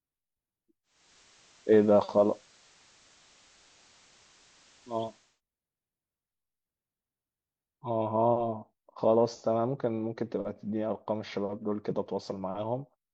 إيه ده خلاص آه آه آه، خلاص تمام ممكن ممكن تبقى تديني أرقام الشباب دول كده أتواصل معاهم